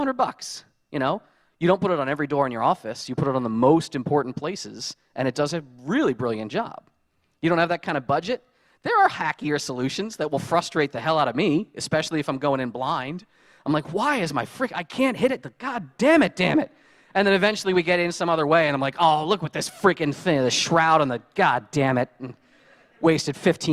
hundred bucks, you know? You don't put it on every door in your office, you put it on the most important places, and it does a really brilliant job. You don't have that kind of budget. There are hackier solutions that will frustrate the hell out of me, especially if I'm going in blind. I'm like, why is my frick? I can't hit it. The God damn it, damn it. And then eventually we get in some other way, and I'm like, oh, look what this freaking thing, the shroud and the God damn it. And wasted 15